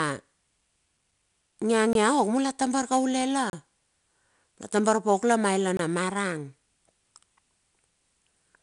ngia ngiaok mula tabar kaule la. Tambar pauk la ma aila na marang.